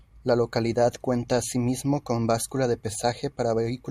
La localidad cuenta asimismo con báscula de pesaje para vehículos